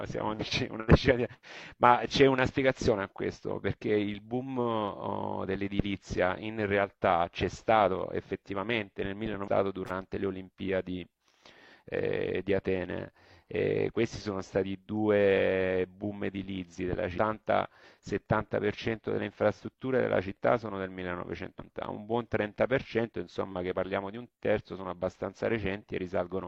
siamo a dieci- una decina di anni, ma c'è una spiegazione a questo, perché il boom oh, dell'edilizia in realtà c'è stato effettivamente nel stato durante le Olimpiadi eh, di Atene. E questi sono stati due boom edilizi della l'80-70% delle infrastrutture della città sono del 1950, un buon 30%, insomma che parliamo di un terzo, sono abbastanza recenti e risalgono